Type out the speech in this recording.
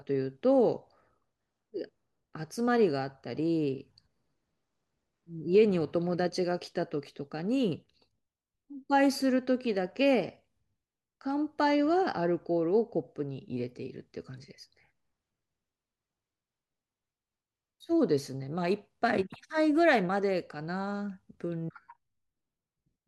というと、集まりがあったり、家にお友達が来た時とかに、乾杯するときだけ、乾杯はアルコールをコップに入れているっていう感じですね。そうですね。まあ、1杯、2杯ぐらいまでかな。分量